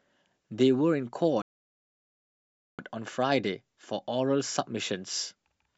they were in court on Friday for oral submissions